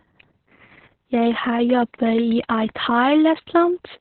Jeg har jobba i ei thairestaurant.